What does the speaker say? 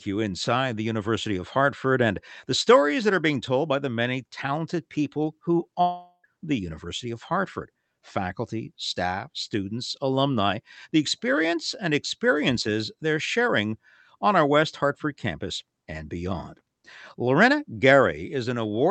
you inside the University of Hartford and the stories that are being told by the many talented people who the University of Hartford faculty, staff, students, alumni, the experience and experiences they're sharing on our West Hartford campus and beyond. Lorena Garay is an award